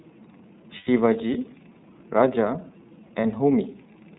Shivaji Raja and Homi